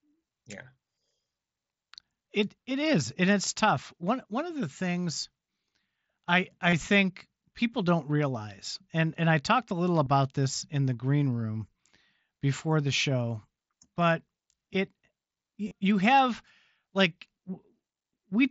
yeah. It it is, and it's tough. One one of the things I I think people don't realize, and and I talked a little about this in the green room before the show, but it you have like we